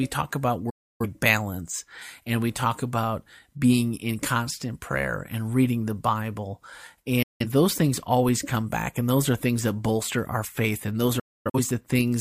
We talk about like balance and we talk about being in constant prayer and reading the Bible. And those things always come back. And those are things that bolster our faith. And those are always the things